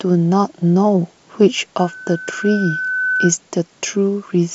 do not know which of the three is the true reason